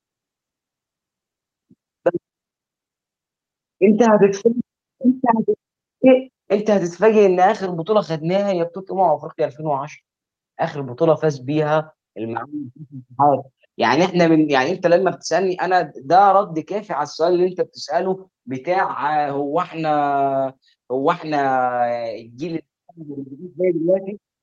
انت هتتفاجئ انت هتتفاجئ انت هتتفاجئ ان اخر بطوله خدناها هي بطوله امم افريقيا 2010 اخر بطوله فاز بيها المعلم في الاتحاد يعني احنا من يعني انت لما بتسالني انا ده رد كافي على السؤال اللي انت بتساله بتاع آه، هو احنا هو احنا الجيل الجديد زي دلوقتي